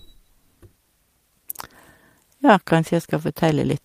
Ja, kanskje jeg skal fortelle litt